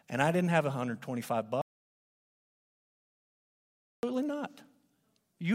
and I didn't have 125 bucks. absolutely not. You